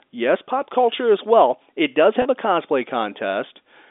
yes, pop culture as well. It does have a cosplay contest,